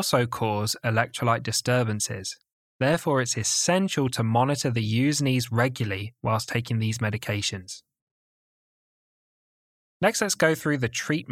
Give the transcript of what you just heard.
also cause electrolyte disturbances. Therefore, it's essential to monitor the U&Es regularly whilst taking these medications. Next, let's go through the treatment